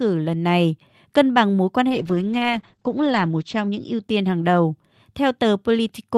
cử lần này. Cân bằng mối quan hệ với Nga cũng là một trong những ưu tiên hàng đầu. Theo tờ Politico,